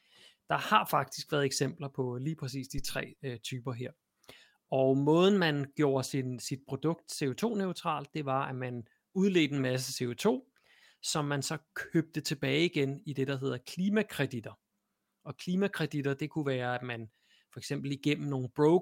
Der har faktisk været eksempler på lige præcis de tre øh, typer her. Og måden man gjorde sin, sit produkt co 2 neutral det var, at man udledte en masse CO2, som man så købte tilbage igen i det, der hedder klimakreditter. Og klimakreditter, det kunne være, at man for eksempel igennem nogle broker,